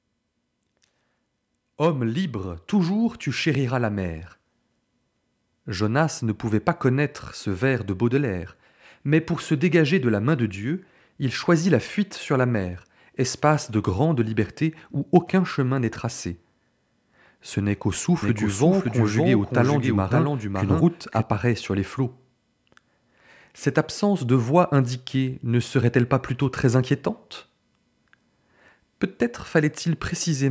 Homme libre, toujours tu chériras la mer. Jonas ne pouvait pas connaître ce vers de Baudelaire, mais pour se dégager de la main de Dieu, il choisit la fuite sur la mer, espace de grande liberté où aucun chemin n'est tracé. Ce n'est qu'au souffle du vent conjugué au talent du marin qu'une route apparaît sur les flots. Cette absence de voie indiquée ne serait-elle pas plutôt très inquiétante Peut-être fallait-il précisément